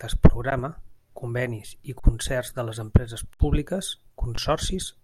contractes-programa, convenis i concerts de les empreses públiques, consorcis,